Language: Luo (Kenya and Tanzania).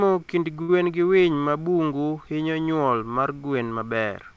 kind gwen gi winy ma bungu hinyo nyuol mar gwen maber